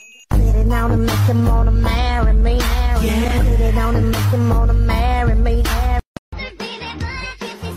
Put it on and make him wanna marry me. Yeah. Put it on and make him wanna